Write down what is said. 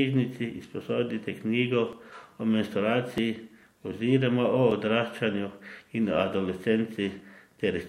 knjižnici izposodite knjigo o menstruaciji oziroma o odraščanju in adolescenci ter